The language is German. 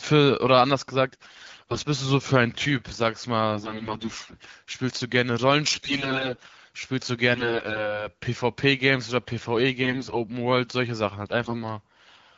für, oder anders gesagt, was bist du so für ein Typ? Sag's mal, sagen wir mal, du sp spielst du gerne Rollenspiele, spielst du gerne äh, PvP-Games oder PvE-Games, Open World, solche Sachen halt. Einfach mal,